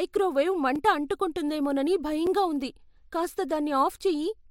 Microwave మంటఅంటుకుంటుందేమోనని భయంగా ఉంది. కాస్త దాన్ని ఆఫ్ చెయ్యి.